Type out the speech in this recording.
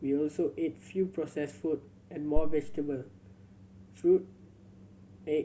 we also ate fewer processed food and more vegetable fruit eggs